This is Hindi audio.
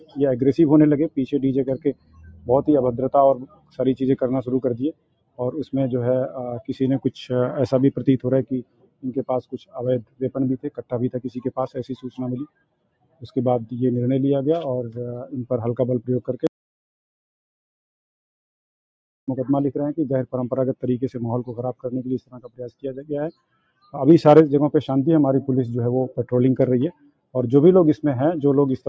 ये एग्रेसिव होने लगे पीछे डीजे करके बहुत ही अभद्रता और सारी चीज़ें करना शुरू कर दिए और उसमें जो है आ, किसी ने कुछ ऐसा भी प्रतीत हो रहा है कि इनके पास कुछ अवैध वेपन भी थे कट्टा भी था किसी के पास ऐसी सूचना मिली उसके बाद ये निर्णय लिया गया और इन पर हल्का बल प्रयोग करके मुकदमा लिख रहे हैं कि गैर परंपरागत तरीके से माहौल को ख़राब करने के लिए इस तरह का प्रयास किया गया है अभी सारे जगहों पर शांति है हमारी पुलिस जो है वो पेट्रोलिंग कर रही है और जो भी लोग इसमें हैं जो लोग इस